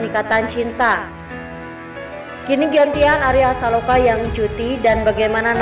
Ikatan Cinta. Kini gantian Arya Saloka yang cuti dan bagaimana